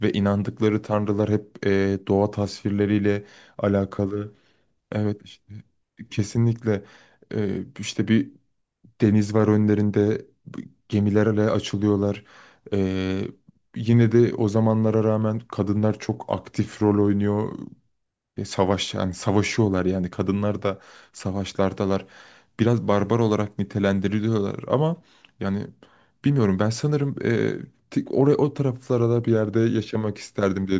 ve inandıkları tanrılar hep e, doğa tasvirleriyle alakalı. Evet işte kesinlikle e, işte bir Deniz var önlerinde. Gemilerle açılıyorlar. Ee, yine de o zamanlara rağmen kadınlar çok aktif rol oynuyor. E, savaş yani savaşıyorlar yani kadınlar da savaşlardalar. Biraz barbar olarak nitelendiriliyorlar ama yani bilmiyorum ben sanırım e, tik- oraya o taraflara da bir yerde yaşamak isterdim diye